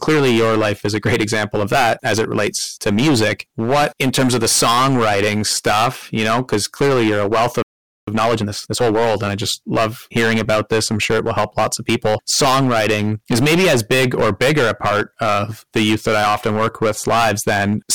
clearly, your life is a great example of that as it relates to music. What, in terms of the songwriting stuff, you know, because clearly you're a wealth of knowledge in this, this whole world. And I just love hearing about this. I'm sure it will help lots of people. Songwriting is maybe as big or bigger a part of the youth that I often work with lives than